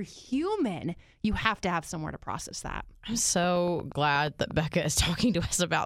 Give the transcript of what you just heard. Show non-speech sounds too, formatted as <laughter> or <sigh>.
human. You have to have somewhere to process that. I'm so glad that Bekah is <laughs> talking to us about